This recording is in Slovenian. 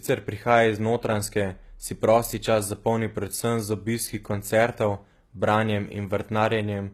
sicer prihaja iz Notranjske, si prosti čas zapolni predvsem z obiski koncertov, branjem in vrtnarjenjem,